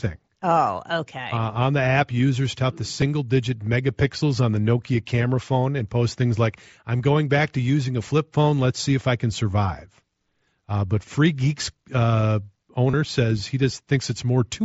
thing. Oh, okay. Uh, on the app, users tout the single digit megapixels on the Nokia camera phone and post things like, I'm going back to using a flip phone. Let's see if I can survive. Uh, but Free Geeks uh, owner says he just thinks it's more to